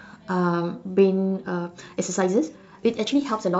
um brain uh exercises it actually helps a